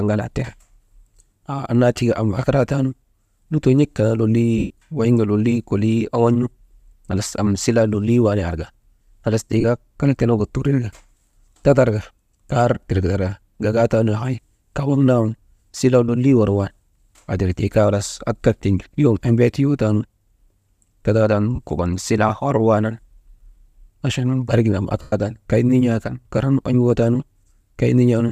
ŋalaa tene, haa annaati achan am akaraataanu, lutoo niyek kan naa lolii wayin kaluu aŋon̰u halas am silaa lolii waanee arka, halas tii kaa kaŋ tenegu turir ka tatarka, kar tir ka, gagaataanu yahay kaŋ waŋ naa waŋgu silaa lolii hor wan aatir kaa halas akat tiŋ yom embee tiyoo taanu, tata taanu kokon silaa hor waanan, achan barik gin am akaraatan, kay nin̰aa kan karan on̰goo tan kay nin̰aanu